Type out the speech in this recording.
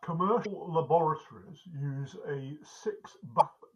Commercial laboratories use a six-bath